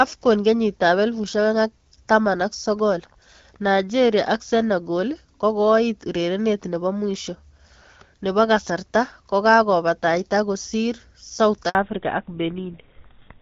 AFCON 2019: Nigeria ak Senegal kokoit urerenet nebo mwisho ab kasarta kokakopata kosir South Africa ak Benin.